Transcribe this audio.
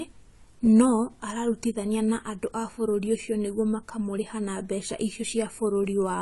no, ararutithania na andũ a bũrũri ũcio nĩgũo makamũriha na mbeca icio cia bũrũri